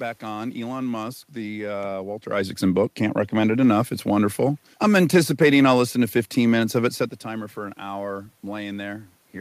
back on Elon Musk, the uh, Walter Isaacson book. Can't recommend it enough. It's wonderful. I'm anticipating I'll listen to 15 minutes of it, set the timer for an hour, I'm laying there, hear